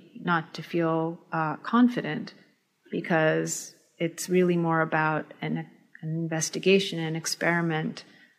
not to feel uh, confident because it's really more about an, an investigation an experiment